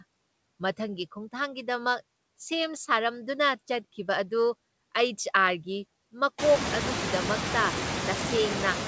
ꯃꯊꯪꯒꯤ ꯈꯣꯡꯊꯥꯡꯒꯤꯗꯃꯛ ꯁꯦꯝ ꯁꯥꯔꯝꯗꯨꯅ ꯆꯠꯈꯤꯕ ꯑꯗꯨ ꯑꯩꯆ. ꯑꯥꯔ. ꯒꯤ ꯃꯀꯣꯛ ꯑꯗꯨꯒꯤꯗꯃꯛꯇ ꯇꯁꯦꯡꯅ